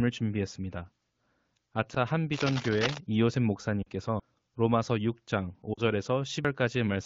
준비했습니다. 아틀란타 한비전교회 이호셉 목사님께서 로마서 6장 5절에서 11절까지의